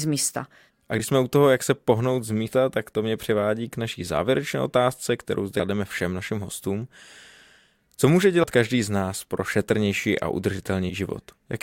z místa. A když jsme u toho, jak se pohnout z místa, tak to mě přivádí k naší závěrečné otázce, kterou zde klademe všem našim hostům. Co může dělat každý z nás pro šetrnější a udržitelnější život? Jaké